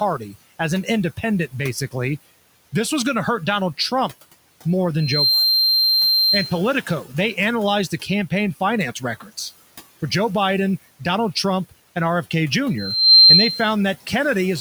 party, as an independent, basically, this was going to hurt Donald Trump more than Joe Biden. And Politico, they analyzed the campaign finance records for Joe Biden, Donald Trump, and RFK Jr. And they found that Kennedy is